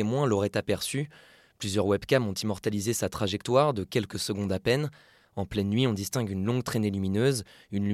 témoins l'auraient aperçu. Plusieurs webcams ont immortalisé sa trajectoire de quelques secondes à peine. En pleine nuit, on distingue une longue traînée lumineuse, une